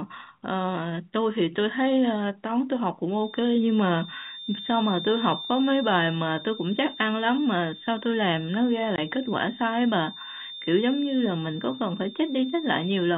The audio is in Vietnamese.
ờ, tôi thì tôi thấy ờ, toán tôi học cũng ok nhưng mà sao mà tôi học có mấy bài mà tôi cũng chắc ăn lắm mà sao tôi làm nó ra lại kết quả sai á bà. Kiểu giống như là mình có cần phải check đi check lại nhiều lần